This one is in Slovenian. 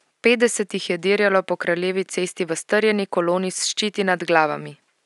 Petdeset jih je dirjalo po kraljevi cesti v strjeni koloni s ščiti nad glavami.